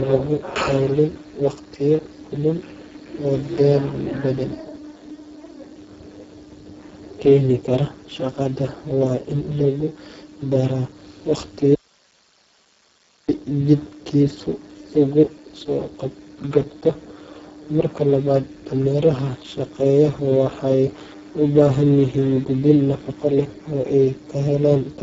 lagu hawlin waqtiyo kulul oo daal badan keeni kara. Shaqada waa in lagu daraa waqtiyo si jidhkiisu uga soo kabto. Marka labaad, dameeraha shaqeeya waxay u baahan yihiin quudin nafaqo leh oo ay ka helaan